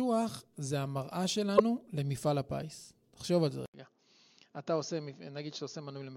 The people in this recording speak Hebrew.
ביטוח זה המראה שלנו למפעל הפיס. תחשוב על זה רגע. אתה עושה, נגיד שאתה עושה מנוי